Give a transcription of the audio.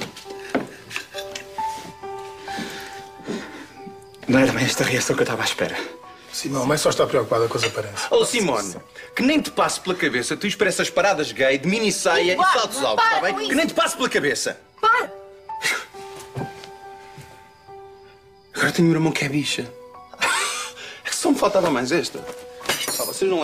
Não era bem esta reação que eu estava à espera. Simão, mas mãe só está preocupada com as aparências. Alô, Simone, que nem te passe pela cabeça tu ires para essas paradas gay de mini saia e, e saltos altos, está bem? Que nem te passe pela cabeça. Para! Agora tenho uma mão que é bicha. É que Só me faltava mais esta. Vocês não